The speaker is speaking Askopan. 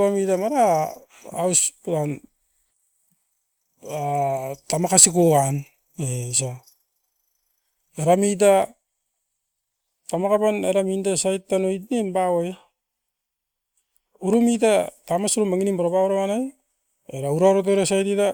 muitom era aus poan a tamaka siku wan neiso. Maram muita tamaka pan era muinda suait tanoit nemba oi urumita tamusim manginip purapa roanai era urapit era toit era sait tuita